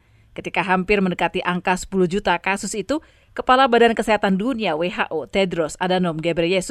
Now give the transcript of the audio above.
Ketika hampir mendekati angka 10 juta kasus itu, Kepala Badan Kesehatan Dunia WHO Tedros Adhanom Ghebreyesus